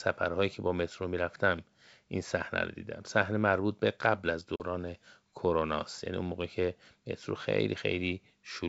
سفرهایی که با مترو میرفتم این صحنه رو دیدم صحنه مربوط به قبل از دوران کرونا است یعنی اون موقع که مترو خیلی خیلی